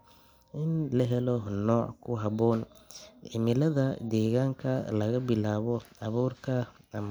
in la helo nooc ku habboon cimilada deegaanka, laga bilaabo abuurka